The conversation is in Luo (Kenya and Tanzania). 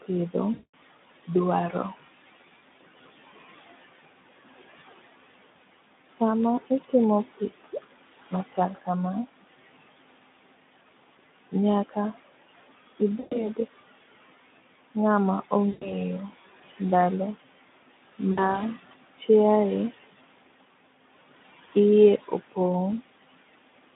ipidho duaro. Sama itimo pith machal kama, nyaka ibed ng’ama ong’eyo ndalo chiae iye opong